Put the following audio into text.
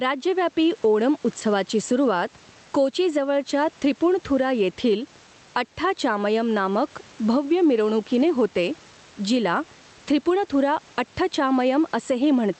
राज्यव्यापी ओणम उत्सवाची सुरुवात कोचीजवळच्या थ्रिप्पुनिथुरा येथील अठ्ठाचामयम नामक भव्य मिरवणुकीने होते, जिला थ्रिपुनिथुरा अठचामयम असेही म्हणतात.